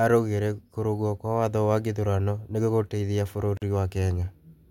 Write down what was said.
araugĩre, kurungwo kwa watho wa gĩthurano nĩgũgũteĩthia bũrũrĩ wa Kenya